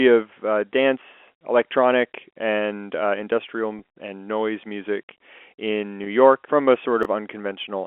of uh, dance, electronic, and uh, industrial and noise music in New York from a sort of unconventional